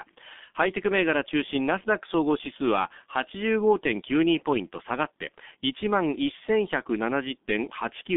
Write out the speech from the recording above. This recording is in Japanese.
たハイテク銘柄中心ナスダック総合指数は85.92ポイント下がって1万1170.89